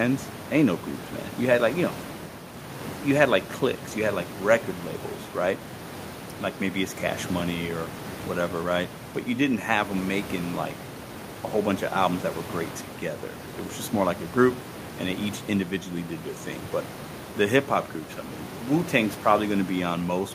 into 2010s, ain't no groups, man. You had like, you know, you had like clicks, you had like record labels, right? Like maybe it's cash money or whatever, right? But you didn't have them making like a whole bunch of albums that were great together. It was just more like a group and they each individually did their thing. But the hip hop groups, I mean, Wu Tang's probably going to be on most